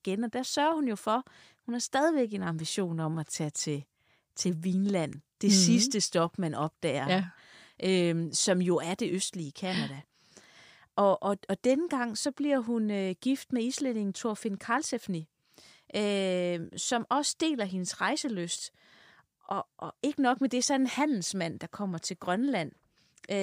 igen, og der sørger hun jo for, hun har stadigvæk en ambition om at tage til, til Vinland, det mm. sidste stop, man opdager, ja. øhm, som jo er det østlige Kanada. Og, og, og denne gang, så bliver hun øh, gift med islændingen Thorfinn Karlsefni, øh, som også deler hendes rejseløst. Og, og ikke nok med det, så er en handelsmand, der kommer til Grønland øh,